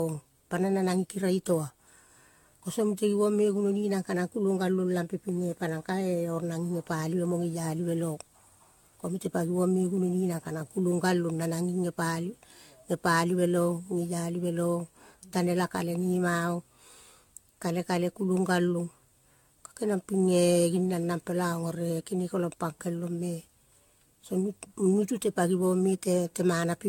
kong panang nanang ikeria itoa kosong mute givong me gunoni nang kanang kulong galong lampe pinge pananga kae oro nang nging ngepalive mo ngeialive leong. Ko mute pa givong me gunoni nang kanang kulong galong. Nanang nging ngepalive leong, ngeialive leong tane la kale ong. Kale, kale kulong galong ka keniang gin nan nang pelang oroe kene kolang pangkelong. Song nutu te pa givong me te temana